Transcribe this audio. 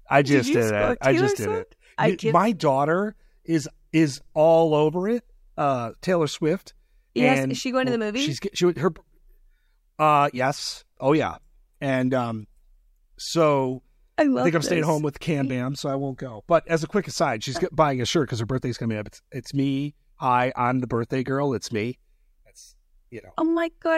I just did, did it. I just did it. I my daughter is is all over it uh, Taylor Swift. Yes, is she going to the movie? She's she her. Uh, yes. Oh yeah. And um, so I, I think I'm this. staying home with Can Bam, so I won't go. But as a quick aside, she's buying a shirt because her birthday's coming up. It's, it's me. Hi, I'm the birthday girl. It's me. That's you know. Oh my god!